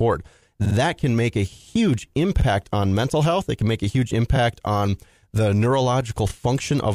cord. That can make a huge impact on mental health. It can make a huge impact on the neurological function of